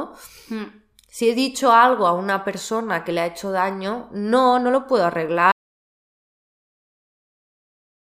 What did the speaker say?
Mm. Si he dicho algo a una persona que le ha hecho daño, no, no lo puedo arreglar.